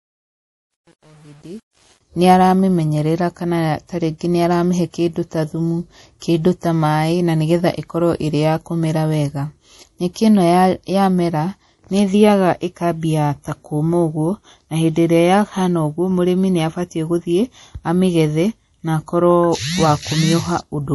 atĩ o hĩndĩ o hĩndĩ nĩaramĩmenyerera kana tarĩngĩ nĩ aramĩhe kĩndũ ta thumu, kĩndũ ta maaĩ na nĩgetha ĩkorwo ĩrĩ ya kũmera wega. Nyeki ĩno yamera, nĩ ĩthiaga ĩkaambia ta kũũma ũguo, na hĩndĩ ĩrĩa yahana ũgũo, mũrĩmi nĩ abatiĩ gũthiĩ amĩgethe, na akorwo wa kũmĩoha ũndũ